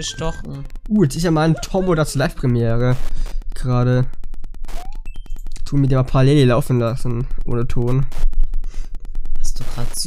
gestochen. Gut, ich ist ja mal ein Tombo das Live-Premiere. Gerade. Tu mir den mal parallel laufen lassen, ohne Ton. Hast du gerade